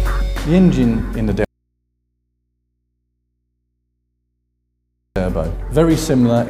The engine in the turbo, very similar